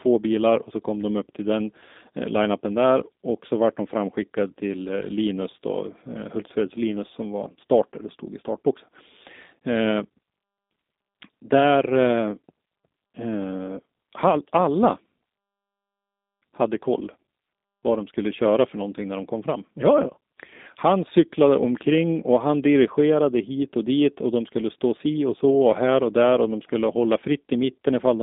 få bilar och så kom de upp till den eh, line-upen där och så vart de framskickade till eh, Linus då, eh, Hultsfreds Linus som var starter och stod i startboxen. Eh, där eh, eh, alla hade koll vad de skulle köra för någonting när de kom fram. Ja, ja. Han cyklade omkring och han dirigerade hit och dit och de skulle stå si och så och här och där och de skulle hålla fritt i mitten ifall de